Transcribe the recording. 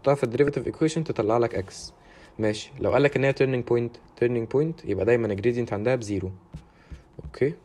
في الديريفيتيف ايكويشن تطلع لك اكس ماشي لو قال لك ان هي تيرنينج بوينت تيرنينج بوينت يبقى دايما الجريدينت عندها بزيرو اوكي